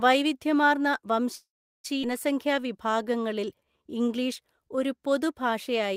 വൈവിധ്യമാർന്ന വംശീയ, ജനസംഖ്യാ വിഭാഗങ്ങളിൽ ഇംഗ്ലീഷ് ഒരു പൊതു ഭാഷയായി